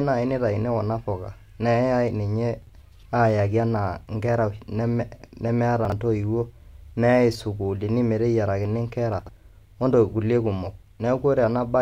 naai nitaini kuna puka neyae ninye ayaki enaa nkera nemeeta ntoiwuo, neyae isukuulini meteyierakini inkera ontokiting kulie kumok. Neeku ore ena